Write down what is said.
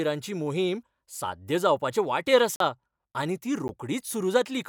मोहीम साध्य जावपाचे वाटेर आसा आनी ती रोखडीच सुरू जातली